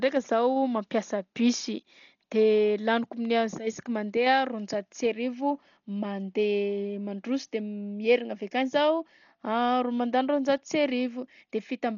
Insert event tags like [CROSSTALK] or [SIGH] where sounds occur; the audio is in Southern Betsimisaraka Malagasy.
zaho mampiasa bus, de laniko amin'ny a- za isaka mandeha roanjato sy arivo mandeha mandroso de miherigna avy akany zaho [HESITATION] ro- mandany roanjato sy arivo. De